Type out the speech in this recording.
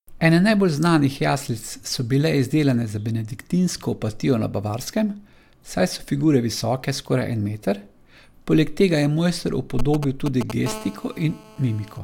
Ene najbolj znanih jaslic so bile izdelane za benediktinsko opatijo na Bavarskem, saj so figure visoke skoraj en meter, poleg tega je mojster upodobil tudi gestiko in mimiko.